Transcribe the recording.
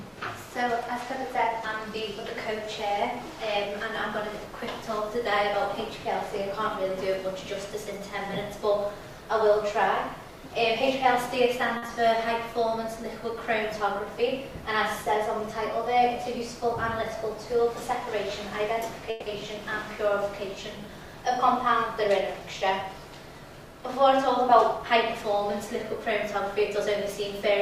So, as Heather said, I'm the other co-chair, um, and I'm going to give a quick talk today about HPLC. I can't really do it much justice in 10 minutes, but I will try. Um, HPLC stands for High Performance Liquid Chromatography, and as it says on the title there, it's a useful analytical tool for separation, identification, and purification of compounds that are in a mixture. Before I talk about high performance liquid chromatography, it does only seem fair